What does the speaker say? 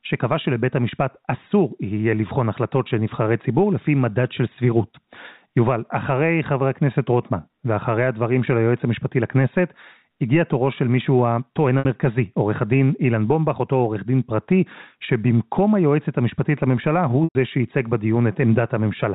שקבע שלבית המשפט אסור יהיה לבחון החלטות של נבחרי ציבור לפי מדד של סבירות. יובל, אחרי חבר הכנסת רוטמן ואחרי הדברים של היועץ המשפטי לכנסת, הגיע תורו של מישהו הטוען המרכזי, עורך הדין אילן בומבך, אותו עורך דין פרטי, שבמקום היועצת המשפטית לממשלה הוא זה שייצג בדיון את עמדת הממשלה.